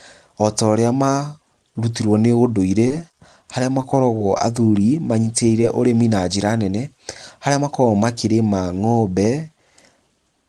o ta ũrĩa marũtmirwo nĩ ũndũire harĩa makoragwo athuri manyitĩrĩire ũrĩmi na njĩra nene, harĩa makoragwo makĩrĩma ng'ombe